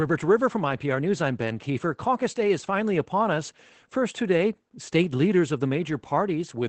River to River from IPR News. I'm Ben Kiefer. Caucus Day is finally upon us. First today, state leaders of the major parties with